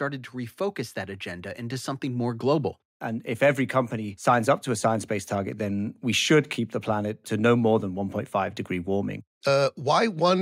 started to refocus that agenda into something more global. And if every company signs up to a science based target, then we should keep the planet to no more than 1.5 degree warming. Uh, why one